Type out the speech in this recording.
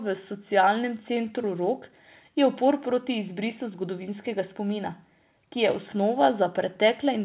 v Socialnem centru Rog je upor proti izbrisu zgodovinskega spomina, ki je osnova za pretekle in